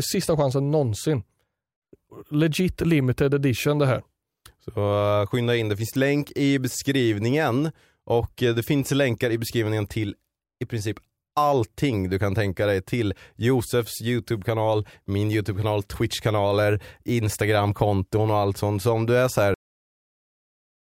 sista chansen någonsin. Legit limited edition det här. Så eh, skynda in, det finns länk i beskrivningen och eh, det finns länkar i beskrivningen till i princip allting du kan tänka dig till Josefs YouTube-kanal, min YouTube-kanal, Twitch-kanaler, Instagram-konton och allt sånt. Så om du är så här,